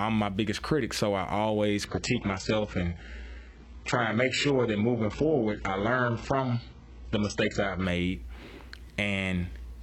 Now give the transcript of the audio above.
I'm my biggest critic, so I always critique myself and try and make sure that moving forward, I learn from the mistakes I've made and